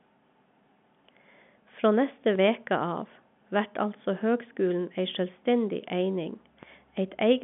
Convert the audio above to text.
Frå neste veke av vert altså høgskulen ei sjølvstendig eining, eit eige